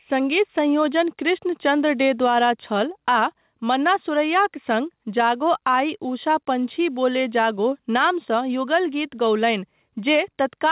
सङ्गीत संयोजन कृष्ण चन्द्र डे द्वारा छल आ मन्ना सुरैयाक सङ्ग 'जागो आई उषा पँछी बोले जागो' नामसँ युगल गीत गौलनि जे तत्काल